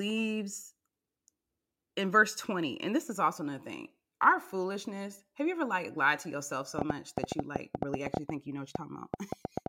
leaves in verse twenty. And this is also another thing our foolishness. Have you ever like lied to yourself so much that you like really actually think you know what you're talking about?